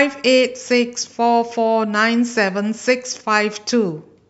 eight six four four nine seven six five two